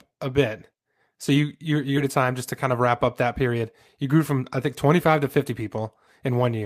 a bit, so you you're, you're of time just to kind of wrap up that period. You grew from I think 25 to 50 people in one